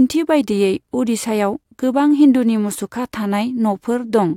बिदिन्थि बायदियै, अडिशायाव गोबां हिन्दुनि मुसुखा थानाय न'फोर दं।